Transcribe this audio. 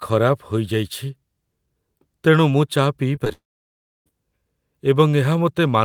ଖରାପ ହୋଇଯାଇଛି ତେଣୁ ମୁଁ ଚା' ପିଇପାରିବି ଏବଂ ଏହା ମୋତେ